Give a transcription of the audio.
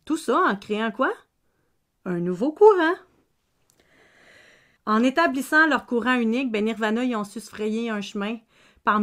Tout ça en créant quoi? Un nouveau courant. En établissant leur courant unique, ben Nirvana y ont su se frayer un chemin parmi